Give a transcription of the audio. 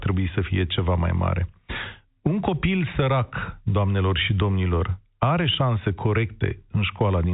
trebui să fie ceva mai mare? Un copil sărac, doamnelor și domnilor, are șanse corecte în școala din